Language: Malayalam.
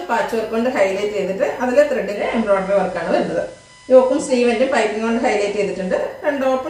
പാച്ച് വർക്ക് കൊണ്ട് ഹൈലൈറ്റ് ചെയ്തിട്ട് അതിലെ ത്രെഡിൻ്റെ എംബ്രോയിഡറി വർക്കാണ് വരുന്നത് യോക്കും സ്ലീവൻ്റും പൈപ്പിംഗ് കൊണ്ട് ഹൈലൈറ്റ് ചെയ്തിട്ടുണ്ട് രണ്ട് ഓപ്പൺ